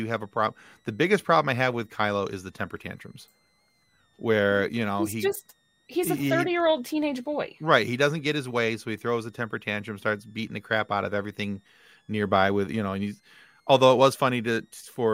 have a problem. The biggest problem I have with Kylo is the temper tantrums, where you know he's he just he's a 30 year old teenage boy right he doesn't get his way so he throws a temper tantrum starts beating the crap out of everything nearby with you know and he's although it was funny to for